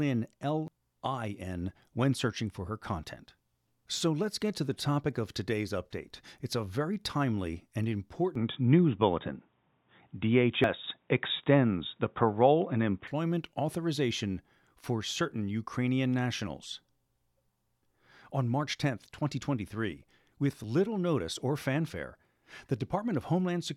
Lynn L I N when searching for her content. So let's get to the topic of today's update. It's a very timely and important news bulletin. DHS extends the parole and employment authorization for certain Ukrainian nationals. On March 10, 2023, with little notice or fanfare, the Department of Homeland